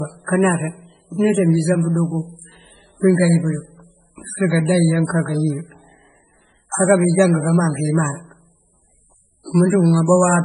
kanaţa ineeţe ambísan pëndoo koowí ká wí pëndoo. Ŋal kandayi anká kayir, aká bínjank kamaŋ keemar imënţ yun abá wáap